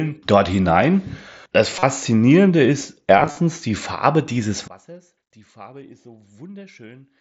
dort hinein. Das Faszinierende ist erstens die Farbe dieses Wassers. Die Farbe ist so wunderschön,